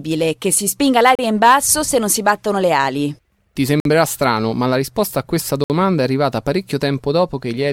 che si spinga l'aria in basso se non si battono le ali? Ti sembrerà strano, ma la risposta a questa domanda è arrivata parecchio tempo dopo che gli aerei